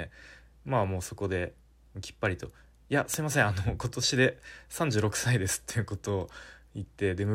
ねまあもうそこできっぱりと「いやすいませんあの今年で36歳です」っていうことを言ってで向